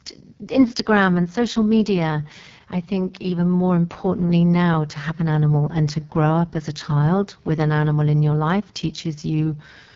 Instagram and social media, I think even more importantly now to have an animal and to grow up as a child with an animal in your life teaches you